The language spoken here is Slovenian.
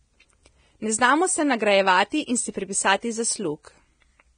Ne znamo se nagrajevati in si pripisati zaslug.